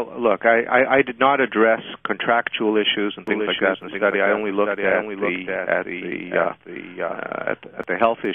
look, I, I, I did not address contractual issues and things like that in the study. I only looked at the at the uh, uh, at, at, the health